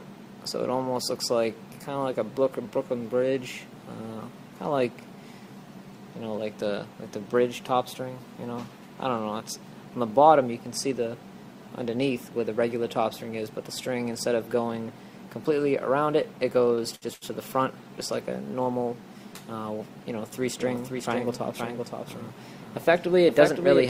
So it almost looks like kind of like a Brooklyn Bridge uh, kind of like, you know, like the like the bridge top string. You know, I don't know. It's on the bottom. You can see the underneath where the regular top string is, but the string instead of going completely around it, it goes just to the front, just like a normal, uh, you know, three string triangle top string. Uh, effectively, it doesn't really have